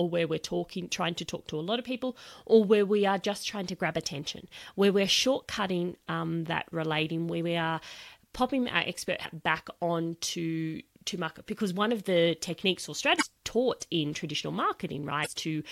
or where we're talking trying to talk to a lot of people or where we are just trying to grab attention where we're shortcutting um, that relating where we are popping our expert hat back on to to market because one of the techniques or strategies taught in traditional marketing, right, is to